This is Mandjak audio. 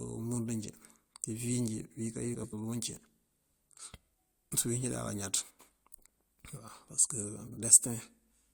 umundi njí, ţí vi njí binkawínka kamonca ţí bíwínjí dal añaţ. Pasëk desëteŋ,